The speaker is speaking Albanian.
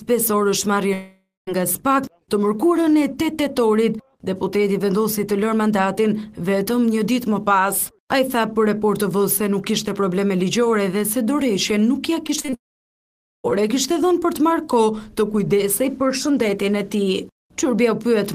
pesor është marje nga spak të mërkurën e tetetorit, deputeti vendosi të lërë mandatin vetëm një dit më pas. A i tha për report të vëzë se nuk ishte probleme ligjore dhe se doreshje nuk ja kishtin por e kishte dhënë për të marko të kujdesej për shëndetin e ti. Qërbja pyet